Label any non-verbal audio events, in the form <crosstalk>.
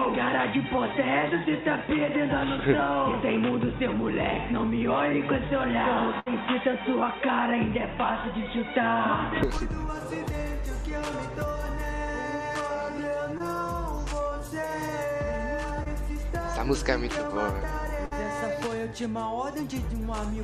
Cara de bosta é essa, cê tá perdendo a noção <laughs> Se tem mundo, seu moleque Não me olhe com esse olhar Como da sua cara ainda é fácil de chutar Depois <laughs> do acidente o que eu me tornei música é muito boa, velho. Essa foi a última ordem de um amigo